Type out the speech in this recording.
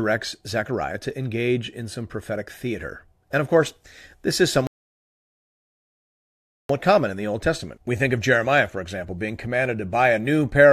directs Zechariah to engage in some prophetic theater. And of course, this is somewhat common in the Old Testament. We think of Jeremiah, for example, being commanded to buy a new pair